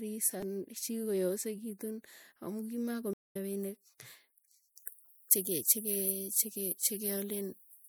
an chigikoyosegitun amuu kimakomii rapinik. Cheke chekealen